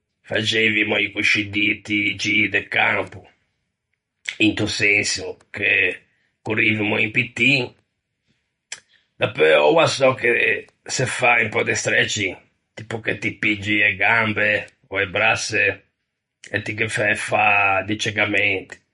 faxeivimo i coscì diti gii de campo, into senso che corrivimo un pittin, dapeu oua sò che se fa un pö de streching, tipo che ti piggi e gambe ò e brasse e ti ghe fæ fâ di cegamenti;